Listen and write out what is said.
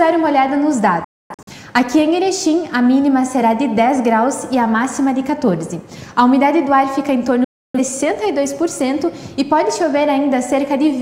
dar uma olhada nos dados. Aqui em Erechim, a mínima será de 10 graus e a máxima de 14. A umidade do ar fica em torno 62% e pode chover ainda cerca de